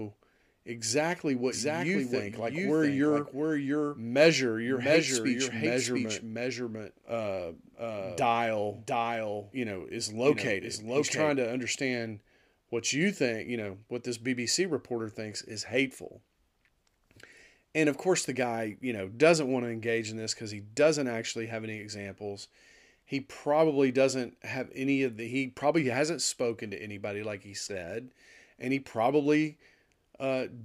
exactly what you think, like where your measure, your hate speech measurement uh, dial, you know, is located. He's trying to understand what you think, you know, what this BBC reporter thinks is hateful. And of course, the guy, you know, doesn't want to engage in this because he doesn't actually have any examples he probably doesn't have any of the he probably hasn't spoken to anybody like he said and he probably uh,